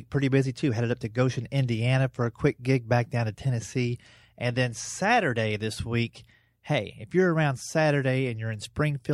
pretty busy too. Headed up to Goshen, Indiana for a quick gig back down to Tennessee. And then Saturday this week, hey, if you're around Saturday and you're in Springfield,